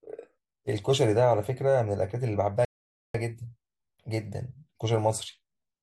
الكشري ده على فكره من الاكلات اللي بحبها جدا جدا الكشري المصري